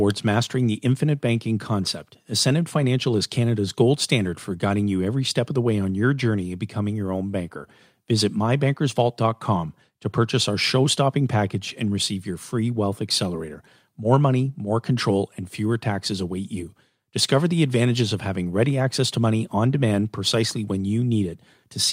towards mastering the infinite banking concept. Ascendant Financial is Canada's gold standard for guiding you every step of the way on your journey of becoming your own banker. Visit mybankersvault.com to purchase our show stopping package and receive your free wealth accelerator. More money, more control, and fewer taxes await you. Discover the advantages of having ready access to money on demand precisely when you need it to